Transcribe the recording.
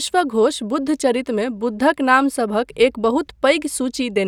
अश्वघोष बुद्धचरितमे बुद्धक नामसभक एक बहुत पैघ सूची